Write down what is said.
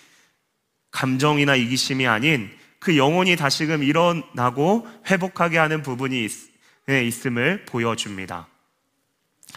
감정이나 이기심이 아닌 그 영혼이 다시금 일어나고 회복하게 하는 부분이 있, 네, 음을 보여줍니다.